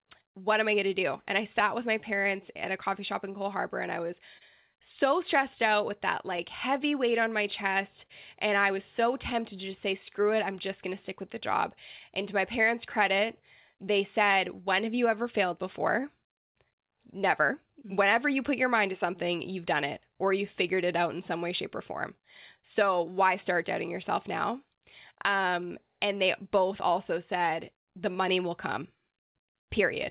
What am I going to do? And I sat with my parents at a coffee shop in Coal Harbour and I was so stressed out with that like heavy weight on my chest. And I was so tempted to just say, screw it, I'm just going to stick with the job. And to my parents' credit, they said, When have you ever failed before? Never. Mm-hmm. Whenever you put your mind to something, you've done it or you figured it out in some way, shape, or form. So why start doubting yourself now? Um, and they both also said, The money will come, period.